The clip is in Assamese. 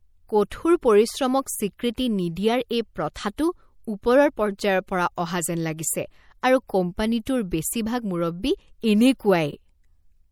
কঠোৰ পৰিশ্ৰমক স্বীকৃতি নিদিয়াৰ এই প্ৰথাটো ওপৰৰ পৰ্যায়ৰ পৰা অহা যেন লাগিছে আৰু কোম্পানীটোৰ বেছিভাগ মুৰব্বী এনেকুৱাই।